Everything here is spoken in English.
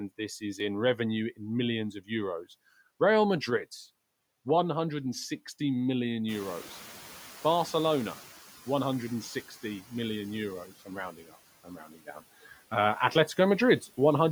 this is in revenue in millions of euros. Real Madrid, 160 million euros. Barcelona, 160 million euros. I'm rounding up. I'm rounding down. Uh, Atletico Madrid,